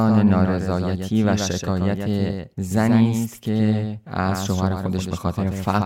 نارضایتی و شکایت زنی است که از شوهر خودش به خاطر